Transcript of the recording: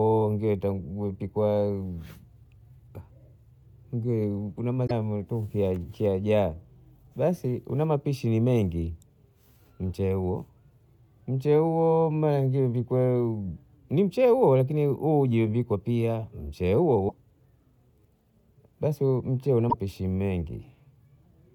wengi watangupika kuna mazina yatakuyaja basi kuna mapishi ni mengi. Mche huo mara wengine hupika ni mchee huo huo lakini huu haujaivikwa pia mchee huo huo, basi mchee una mapishi mengi